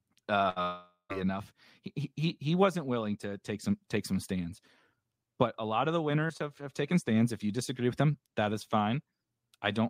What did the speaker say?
Uh, enough, he, he, he wasn't willing to take some, take some stands, but a lot of the winners have, have taken stands. If you disagree with them, that is fine. I don't